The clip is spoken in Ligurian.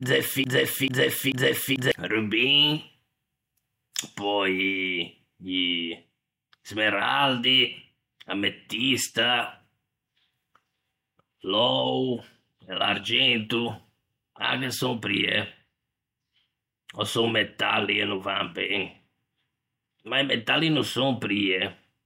rubin, pöi... i.... smeraldi, ametista.... l'öo e l'argento anche son prie? Ò son metalli e no van ben? Ma i metalli no son prie?